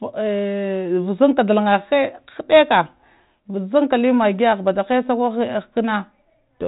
vazanka dalangaha ndam ndiya hadeka vazanka maggiyaha koh batta koh hessa koh ghəkəna